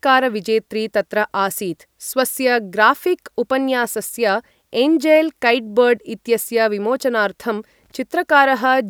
बुकरपुरस्कारविजेत्री तत्र आसीत् स्वस्य ग्राफिक उपन्यासस्य एन्जेल् कैटबर्ड् इत्यस्य विमोचनार्थं, चित्रकारः